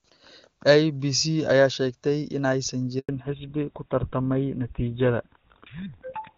IEBC ayaa sheegtay in aysan jirin xisbi ku tartamay natiijada.